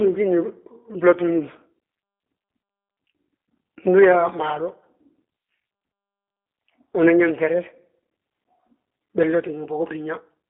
wi gí ngi bloti wi ma. Ndu uyaa maalu, una yaa nŧere, binloti ngi bogo briña,